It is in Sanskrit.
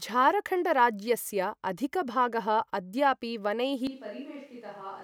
झारखण्डराज्यस्य अधिकभागः अद्यापि वनैः परिवेष्टितः